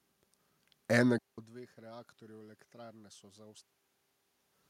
Enega od dveh reaktorjev elektrarne so zaustavili.